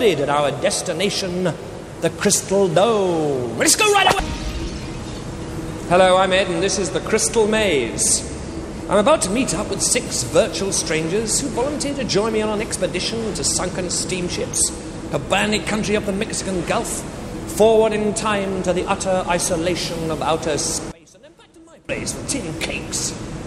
at our destination, the Crystal Dome. Let's go right away! Hello, I'm Ed, and this is the Crystal Maze. I'm about to meet up with six virtual strangers who volunteer to join me on an expedition to sunken steamships, a bandit country up the Mexican Gulf, forward in time to the utter isolation of outer space, and then back to my place for tea and cakes.